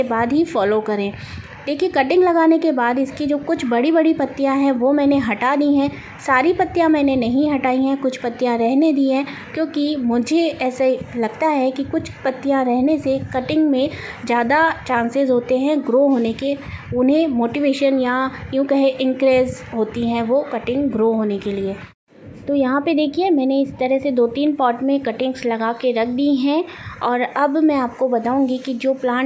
बाद ही फॉलो करें देखिए कटिंग लगाने के बाद इसकी जो कुछ बड़ी बड़ी पत्तियां हैं वो मैंने हटा दी हैं सारी पत्तियां मैंने नहीं हटाई हैं कुछ पत्तियां रहने दी हैं क्योंकि मुझे ऐसे लगता है कि कुछ पत्तियां रहने से कटिंग में ज़्यादा चांसेस होते हैं ग्रो होने के उन्हें मोटिवेशन या यूँ कहे इंक्रेज होती हैं वो कटिंग ग्रो होने के लिए तो यहाँ पे देखिए मैंने इस तरह से दो तीन पॉट में कटिंग्स लगा के रख दी हैं और अब मैं आपको बताऊँगी कि जो प्लांट